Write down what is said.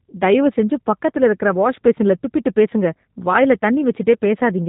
தயவு செஞ்சு பக்கத்துல இருக்க வாஷ் பேசின்ல துப்பிட்டு பேசுங்க, வாயில தண்ணி வச்சுட்டே பேசாதீங்க.